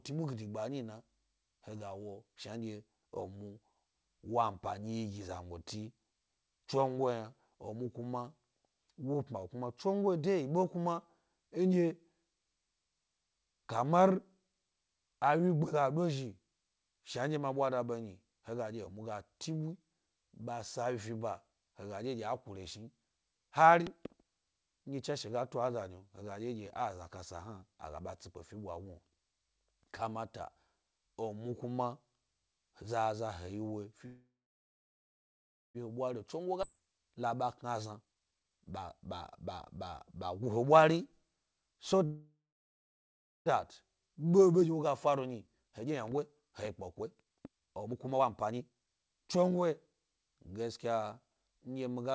wo ampani yi gi zangoti tsongo yna. Emu kuma wo pma kurma tsongo de yi ɓe kuma nɗye kamar awyigbe ga ɗo zhi shnadye ma ɓwada be n, he ga ɗye amu ga tib u ɓa sawyi fi ba he ga ɛye-ɛye a pma snu hari ndye tswashe gatu e aza nyi’o he ga ɗye dye. Kamata, emu kuma gi zaa yi wo fi ewo swari’o, tsongo ga he ga ba kna zna gi ɓa kna zna gib a gu he ɓwari’o so that, ɓeɓe nɗye wo ga faru n hedye ynago he yi guguyi emu kuma wo anpani tsongo gaskiya midye mi ga